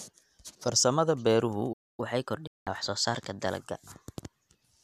Farsamada beeruhu waxay kordhisaa wax soo saarka dalagga.